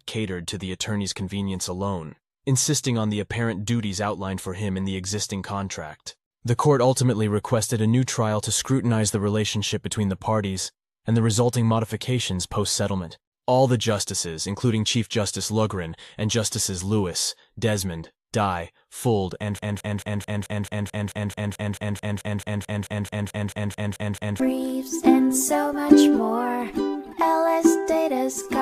catered to the attorney's convenience alone, insisting on the apparent duties outlined for him in the existing contract. The court ultimately requested a new trial to scrutinize the relationship between the parties and the resulting modifications post-settlement. All the justices, including Chief Justice Loughran and Justices Lewis, Desmond, Dye, Fuld, and briefs, and so much more. LS Data's